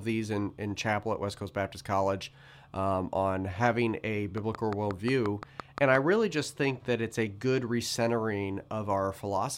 these in, in chapel at West Coast Baptist College um, on having a biblical worldview. And I really just think that it's a good recentering of our philosophy.